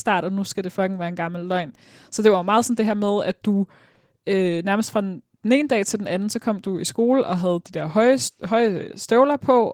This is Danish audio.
start, og nu skal det fucking være en gammel løgn. Så det var meget sådan det her med, at du øh, nærmest fra den, ene dag til den anden, så kom du i skole og havde de der høje, høje støvler på,